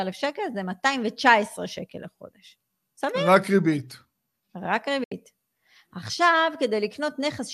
אלף שקל זה 219 שקל לחודש. סביר? רק ריבית. רק ריבית. עכשיו, כדי לקנות נכס